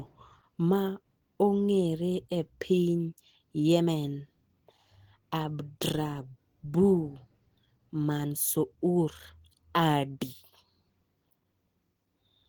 ma ong'ere e piny Yemen, Abdrabbu Mansour Hadi,